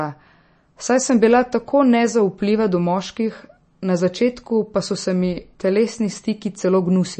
saj sem bila tako nezaupljiva do moških, na začetku pa so se mi telesni stiki celo gnusili?